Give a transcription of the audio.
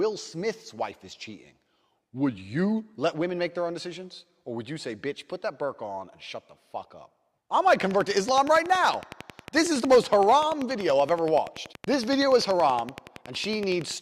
Will Smith's wife is cheating. Would you let women make their own decisions? Or would you say, bitch, put that burqa on and shut the fuck up? I might convert to Islam right now. This is the most haram video I've ever watched. This video is haram, and she needs